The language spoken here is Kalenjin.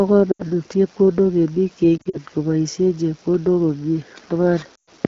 kamanut chepkondok, eng biik cheingen kobaishie chepkondok komnyei kobare